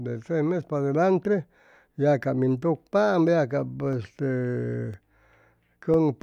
seis mes pa delante ya cap min tucpaam ellag cap este e cʉŋpaam